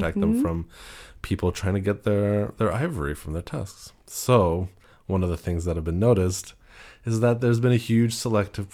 protect mm-hmm. them from people trying to get their their ivory from their tusks. So one of the things that have been noticed is that there's been a huge selective